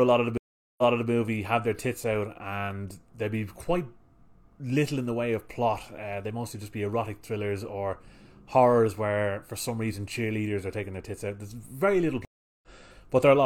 a lot of the movie, have their tits out, and there'd be quite little in the way of plot. Uh, they mostly just be erotic thrillers or horrors where, for some reason, cheerleaders are taking their tits out. There's very little plot but they're a lot